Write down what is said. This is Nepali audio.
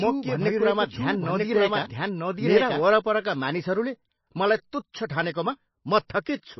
म के भइरहेको छु भन्ने कुरामा ध्यान नदिइरहेका मेरा वरपरका मानिसहरूले मलाई तुच्छ ठानेकोमा म थकित छु।